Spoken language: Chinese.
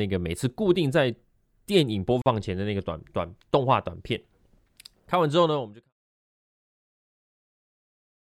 那个每次固定在电影播放前的那个短短动画短片，看完之后呢，我们就看到那个导演啊，就是过来跟我们讲